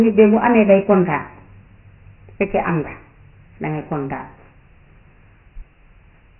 nit de bu amee day kontaan su fekkee am nga daŋay kontaan.